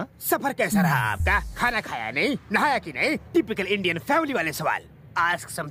सफर कैसा रहा आपका खाना खाया नहीं नहाया कि नहीं टिपिकल इंडियन फैमिली वाले सवाल आस्क